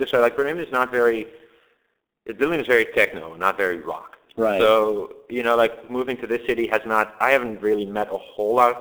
this way: like Berlin is not very. Berlin is very techno, not very rock. Right. So you know, like moving to this city has not. I haven't really met a whole lot of